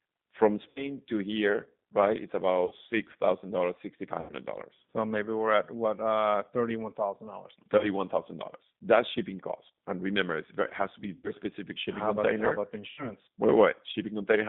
From Spain to here, right? It's about six thousand dollars, sixty five hundred dollars. So maybe we're at what uh, thirty one thousand dollars. Thirty one thousand dollars. That's shipping cost. And remember, it has to be specific shipping how about, container. How about the insurance? Wait, wait. Shipping container